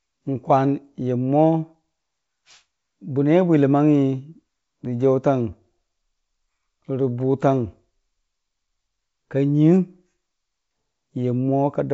n'kwan yəmmo bʊnai abwilə mangngi rə jaʊtang rə bʊtang ka nyuiiyəng yəmmo